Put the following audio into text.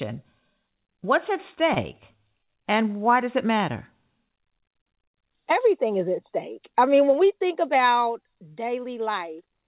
What's at stake, and why does it matter? everything is at stake. I mean, when we think about daily life,